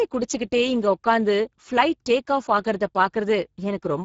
குடிச்சிகிட்டே இங்க உக்காந்து, flight take off ஆகுறதை பாக்கறது எனக்கு ரொம்ப